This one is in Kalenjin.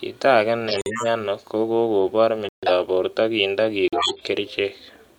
Chito ake ne miano ko kokopor miendop porrto kinda kikoch kerichek